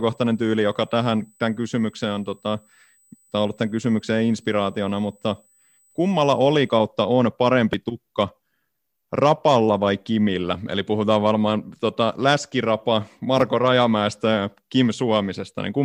henkilökohtainen tyyli, joka tähän, tämän kysymykseen on tota, tämä on ollut tämän kysymykseen inspiraationa, mutta kummalla oli kautta on parempi tukka, rapalla vai Kimillä? Eli puhutaan varmaan tota, läskirapa Marko Rajamäestä ja Kim Suomisesta, niin